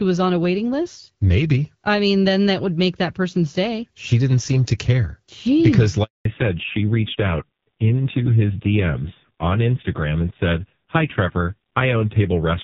who was on a waiting list? Maybe. I mean, then that would make that person's day. She didn't seem to care. Gee. Because, like said, she reached out into his DMs on Instagram and said, Hi, Trevor. I own Table Restaurant